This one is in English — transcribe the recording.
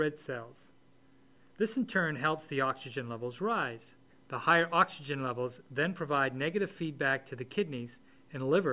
red cells. This in turn helps the oxygen levels rise. The higher oxygen levels then provide negative feedback to the kidneys and liver